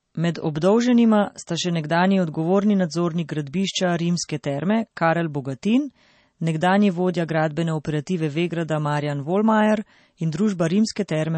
Med obdolženima sta še nekdanji odgovorni nadzornik gradbišča Rimske terme Karel Bogatin, nekdanji vodja gradbene operative Vegrada Marjan Volmajer in družba Rimske terme